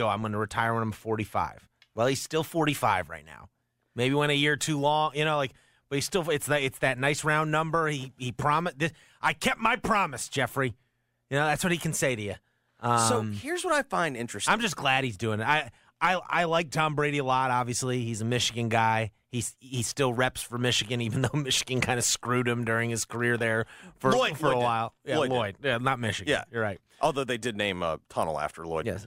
"I'm going to retire when I'm 45." Well, he's still 45 right now. Maybe went a year too long. You know, like, but he's still. It's that. It's that nice round number. He he promised. I kept my promise, Jeffrey. You know, that's what he can say to you. Um, so here's what I find interesting. I'm just glad he's doing it. I I I like Tom Brady a lot. Obviously, he's a Michigan guy. He he still reps for Michigan, even though Michigan kind of screwed him during his career there for Lloyd, for Lloyd a while. Did. Yeah, Lloyd, Lloyd. yeah, not Michigan. Yeah, you're right. Although they did name a uh, tunnel after Lloyd. Yes,